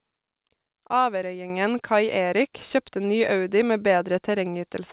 Averøyingen Kai Erik kjøpte ny Audi med bedre terrengytelse.